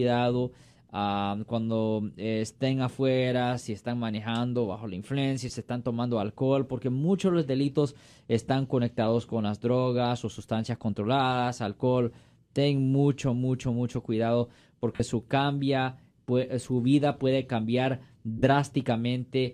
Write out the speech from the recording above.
cuidado Ah, cuando eh, estén afuera, si están manejando bajo la influencia, si están tomando alcohol, porque muchos de los delitos están conectados con las drogas o sustancias controladas, alcohol. Ten mucho, mucho, mucho cuidado porque su, cambia, su vida puede cambiar drásticamente